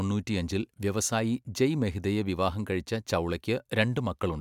തൊണ്ണൂറ്റിയഞ്ചിൽ വ്യവസായി ജയ് മെഹ്തയെ വിവാഹം കഴിച്ച ചൗളയ്ക്ക് രണ്ട് മക്കളുണ്ട്.